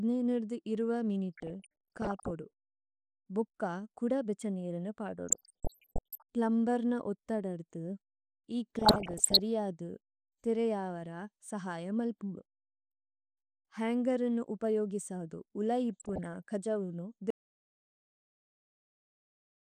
പദ്നേഇനുദു ഇരുവ മിനുതു കാപോദു। ഭോക്ക കുദ ബേച്ഛനിരുനു പാദുദു। പ്ലുമ്ബേര്നു ഓത്ഥദുദു, ഇ ക്ലാഗു സരിയദു ഥേരേയവര സഹയ മല്പുനു। ഹന്ഗരുനു ഉപയോഗിസദു ഉലൈപുന കജവുനു